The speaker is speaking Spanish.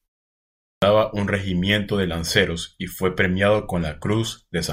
Mandaba un regimiento de lanceros y fue premiado con la Cruz de San